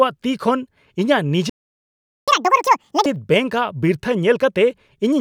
ᱠᱚᱣᱟᱜ ᱛᱤ ᱠᱷᱚᱱ ᱤᱧᱟᱹᱜ ᱱᱤᱡᱮᱨᱟᱜ ᱰᱚᱜᱚᱨ ᱨᱩᱠᱷᱤᱭᱟᱹᱣ ᱞᱟᱹᱜᱤᱫ ᱵᱮᱝᱠ ᱟᱜ ᱵᱤᱨᱛᱷᱟᱹ ᱧᱮᱞ ᱠᱟᱛᱮ ᱤᱧᱤᱧ